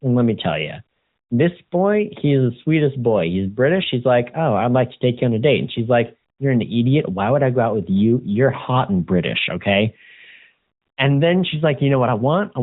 And let me tell you, this boy, he's the sweetest boy. He's British. He's like, oh, I'd like to take you on a date. And she's like, you're an idiot. Why would I go out with you? You're hot and British, okay? And then she's like, you know what I want? I